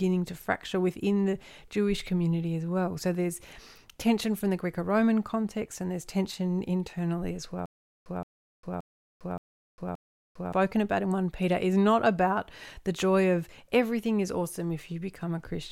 beginning to fracture within the Jewish community as well. So there's tension from the Greco Roman context and there's tension internally as well. spoken about in 1 Peter is not about the joy of everything is awesome if you become a Christian.